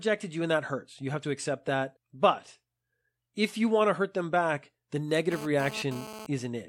rejected you and that hurts. You have to accept that. But if you want to hurt them back, the negative reaction isn't it.